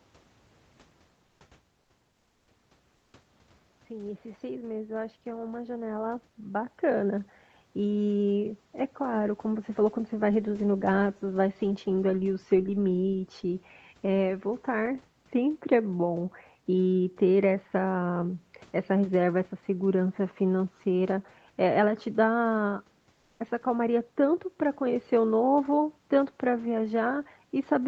Sim, esses seis meses eu acho que é uma janela bacana. E é claro, como você falou, quando você vai reduzindo gastos, vai sentindo ali o seu limite. É, voltar sempre é bom. E ter essa, essa reserva, essa segurança financeira, é, ela te dá Essa calmaria tanto para conhecer o novo, tanto para viajar e saber